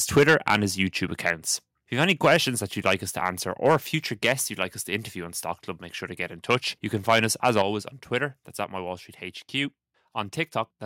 Twitter and his YouTube accounts. If you have any questions that you'd like us to answer or future guests you'd like us to interview on Stock Club, make sure to get in touch. You can find us, as always, on Twitter, that's at My Wall Street HQ, on TikTok,